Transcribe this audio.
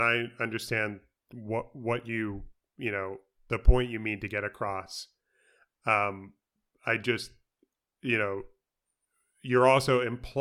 I understand what what you you know the point you mean to get across. Um, I just you know you're also